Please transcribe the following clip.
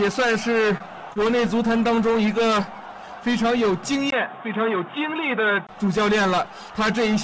也算是国内足坛当中一个非常有经验、非常有经历的主教练了。他这一